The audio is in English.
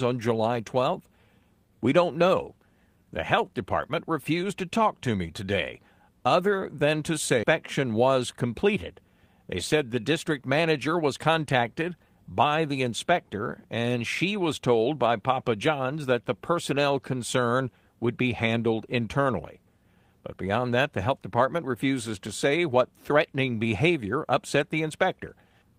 on July 12th? We don't know. The health department refused to talk to me today, other than to say inspection was completed. They said the district manager was contacted by the inspector, and she was told by Papa John's that the personnel concern would be handled internally. But beyond that, the health department refuses to say what threatening behavior upset the inspector.